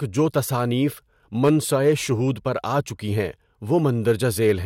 جو تصانیف منصۂ شہود پر آ چکیں ہیں وہ مندرجہ ذیل